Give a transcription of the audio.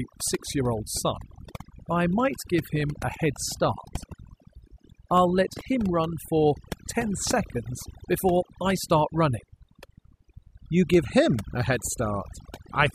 six year old son, I might give him a head start. I'll let him run for 10 seconds before I start running. You give him a head start. I